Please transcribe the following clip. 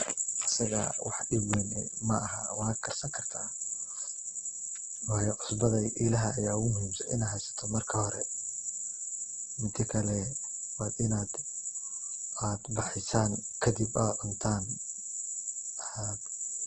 dib weyn maahan waa karsan kartaa waa inaad baxeysan oo aad cuntaan